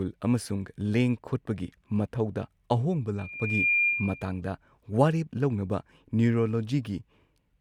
ꯑꯃꯁꯨꯡ ꯂꯦꯡ ꯈꯣꯠꯄꯒꯤ ꯃꯊꯧꯗ ꯑꯍꯣꯡꯕ ꯂꯥꯛꯄꯒꯤ ꯃꯇꯥꯡꯗ ꯋꯥꯔꯦꯞ ꯂꯧꯅꯕ ꯅ꯭ꯌꯨꯔꯣꯂꯣꯖꯤꯒꯤ